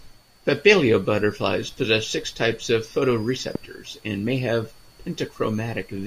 Papilio butterflies possess six types of photoreceptors and may have pentachromatic